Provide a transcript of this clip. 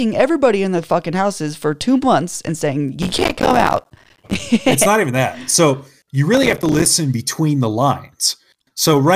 everybody in the fucking houses for two months and saying, you can't come out? it's not even that. So you really have to listen between the lines. So right